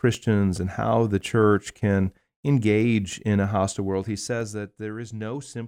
Christians and how the church can engage in a hostile world. He says that there is no simple